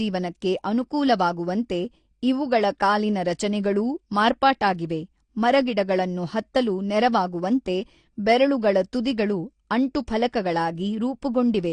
ವೃಕ್ಷಜೀವನಕ್ಕೆ ಅನುಕೂಲವಾಗುವಂತೆ ಇವುಗಳ ಕಾಲಿನ ರಚನೆಗಳೂ ಮಾರ್ಪಾಟಾಗಿವೆ ಮರಗಿಡಗಳನ್ನು ಹತ್ತಲು ನೆರವಾಗುವಂತೆ ಬೆರಳುಗಳ ತುದಿಗಳು ಅಂಟುಫಲಕಗಳಾಗಿ ರೂಪುಗೊಂಡಿವೆ.